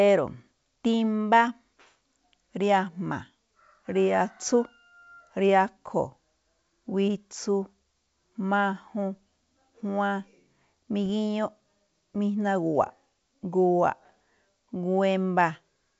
séro̱, timbá, riajma̱, riatsú, riakho̱, wuitsu, majuun, juaan, migiñuꞌ, mijna gu̱wa̱ꞌ, gu̱wa̱ꞌ, gu̱wa̱ꞌ e̱mba̱,